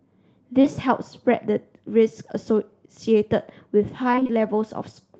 this helps spread the risks associated with high levels of